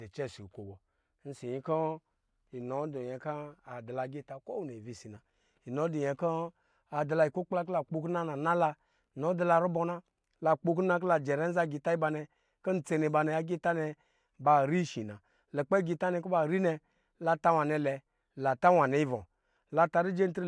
cɛ si nko bɔ ɔsɔ nyinkɔ inɔ dɔ nyɛnkɔ adɔla giita kowi ni aviisi na, nɔ dɔ nyɛn kɔ adɔ la ikukpla kɔ la kpo kina la nala, nɔ dɔ la rubɔ na, la kpo kina kɔ la jɛrɛ nza agita iba nɛ kɔ ntsene ba nɛ agita nɛ ba rishi na, lukpɛ agiita nɛ kɔ a dɔ ri nɛ la ta nwane lɛ, la ta nwanɛ ivɔ, la ta rije antri